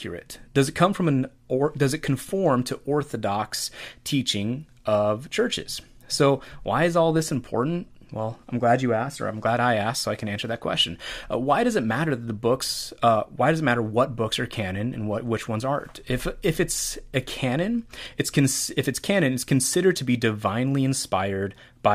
accurate? Does it come from an or does it conform to orthodox teaching of churches? So, why is all this important? Well, I'm glad you asked, or I'm glad I asked, so I can answer that question. Uh, why does it matter that the books? Uh, why does it matter what books are canon and what which ones aren't? If if it's a canon, it's cons- if it's canon, it's considered to be divinely inspired by